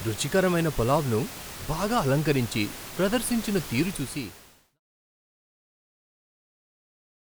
రుచికరమైన పులావ్ను బాగా అలంకరించి ప్రదర్శించిన తీరు చూసి నాకు ఆశ్చర్యమనిపించింది.